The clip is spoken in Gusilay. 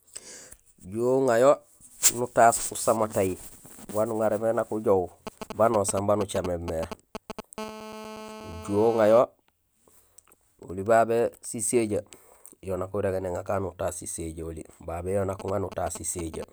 nujuhé uŋayo nutaas usamatahi wan nuŋarémé nak ujoow banusaan baan ucaméén mé, nujuhé uŋayo; oli babé siséjee yo nak urégéén éŋa ka nutaas siséjee oli babé yo nak uŋa nutaas siséjee,